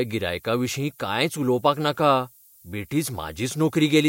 गिरायकाविशीं कांयच उलोवपाक नाका, बेठीच म्हाजीच नोकरी गेली